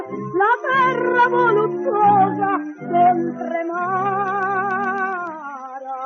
la terra voluttuosa.